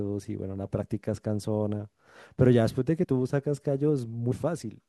y bueno, la práctica es cansona. Pero ya después de que tú sacas callo es muy fácil.